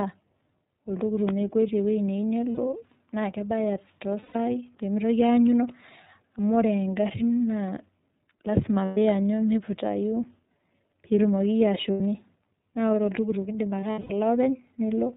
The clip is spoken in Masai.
oltukutuk mekwete ewueji neiyieu nelo, naa kebaya pee mitoki aanyuno, amuu ore engarri naa lasima oiyanyu miputayu piitumokiki aashom. naa ore oltukutuk indm ake atalaa openy nilo